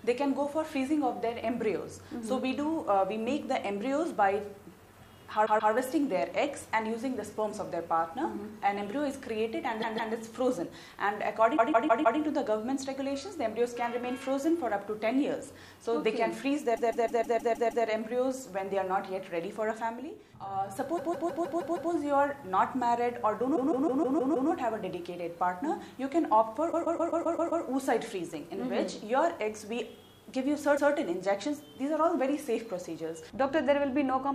they can go for freezing of their embryos. Mm -hmm. So mm-hmm. we do, uh, we make the embryos by harvesting their eggs and using the sperms of their partner mm -hmm. an embryo is created and it's frozen and according to the government's regulations the embryos can remain frozen for up to 10 years so okay. they can freeze their embryos when they are not yet ready for a family uh, suppose you are not married or do not have a dedicated partner you can opt for oocyte freezing in mm -hmm. which your eggs we give you certain injections. These are all very safe procedures. Doctor, there will be no